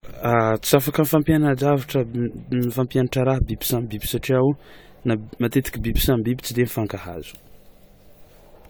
Tsy afaka mifampiana-javatra mifampianatra raha biby samy biby satria o matetiky biby samy biby tsy mifankahazo.